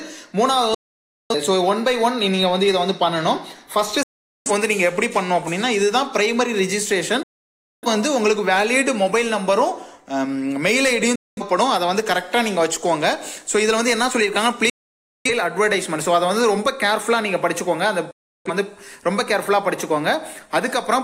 மூணாவது so one by one நீங்கள் வந்து இதை வந்து பண்ணணும் ஃபஸ்ட்டு வந்து நீங்கள் எப்படி பண்ணணும் அப்படின்னா இதுதான் ப்ரைமரி ரிஜிஸ்ட்ரேஷன் வந்து உங்களுக்கு வேலிடு மொபைல் நம்பரும் மெயில் um, ஐடியும் தேவைப்படும் அதை வந்து கரெக்டாக நீங்கள் வச்சுக்கோங்க ஸோ இதில் வந்து என்ன சொல்லியிருக்காங்க ப்ளீஸ் டீட்டெயில் அட்வர்டைஸ்மெண்ட் ஸோ அதை வந்து ரொம்ப கேர்ஃபுல்லாக நீங்கள் படிச்சுக்கோங்க அந்த வந்து ரொம்ப கேர்ஃபுல்லாக படிச்சுக்கோங்க அதுக்கப்புறம்